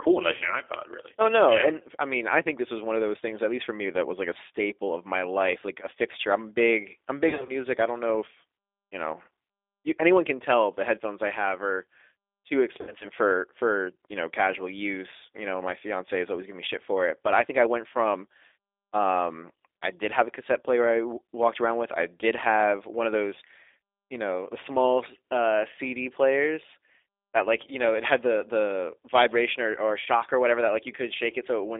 cool unless had an iPod, really. Oh no, you know? and I mean, I think this was one of those things, at least for me, that was like a staple of my life, like a fixture. I'm big, I'm big on music. I don't know if you know, you, anyone can tell the headphones I have are too expensive for for you know casual use. You know, my fiance is always giving me shit for it, but I think I went from um I did have a cassette player I w- walked around with. I did have one of those, you know, the small uh CD players that like you know it had the the vibration or, or shock or whatever that like you could shake it so it